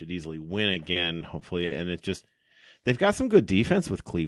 should easily win again, hopefully. And it just they've got some good defense with